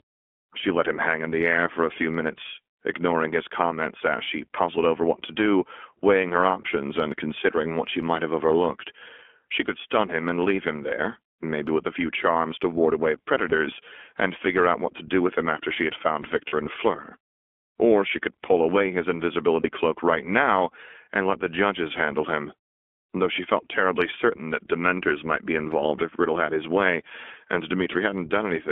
She let him hang in the air for a few minutes ignoring his comments as she puzzled over what to do, weighing her options and considering what she might have overlooked. She could stun him and leave him there, maybe with a few charms to ward away predators, and figure out what to do with him after she had found Victor and Fleur. Or she could pull away his invisibility cloak right now and let the judges handle him. Though she felt terribly certain that Dementors might be involved if Riddle had his way, and Dmitri hadn't done anything,